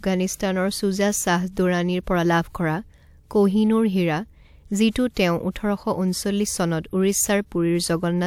আফগানিস্তানৰ ছুজা শ্বাহ দুৰানীৰ পৰা লাভ কৰা কোহ ই নুৰ হীৰা যিটো তেওঁ ওঠৰ শ ঊনচল্লিছ চনত ওড়িশাৰ পুৰীৰ জগন্নাথ